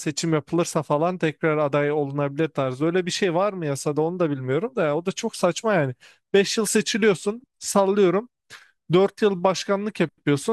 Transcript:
seçim yapılırsa falan tekrar aday olunabilir tarzı. Öyle bir şey var mı yasada onu da bilmiyorum da ya, o da çok saçma yani. beş yıl seçiliyorsun sallıyorum. dört yıl başkanlık yapıyorsun.